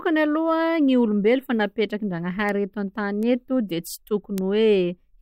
aloha, gny olombelo efa napetraky Ndrahary eto an-tany eto de tsy tokony hoe